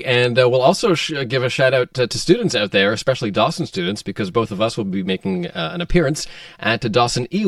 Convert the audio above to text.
and uh, we'll also sh- uh, give a shout out to, to, students out there, especially Dawson students, because both of us will be making an appearance at Dawson E